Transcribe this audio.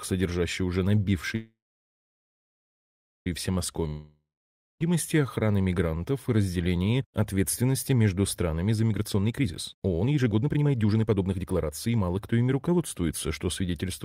содержащая уже набившие все оскомину необходимости охраны мигрантов и разделении ответственности между странами за миграционный кризис. ООН ежегодно принимает дюжины подобных деклараций, и мало кто ими руководствуется, что свидетельствует